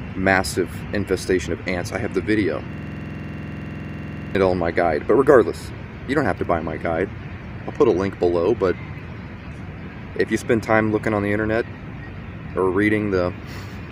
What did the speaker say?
massive infestation of ants. I have the video. it all in my guide. But regardless, you don't have to buy my guide. I'll put a link below, but if you spend time looking on the internet or reading the,